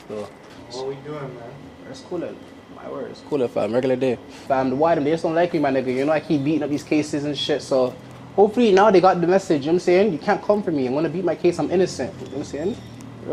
So What we doing, man? It's cooler. My word, it's cooler, fam. Regular day. Fam, the wide, they just don't like me, my nigga. You know, I keep beating up these cases and shit, so... Hopefully now they got the message, you know what I'm saying? You can't come for me. I'm gonna beat my case, I'm innocent. You know what I'm saying?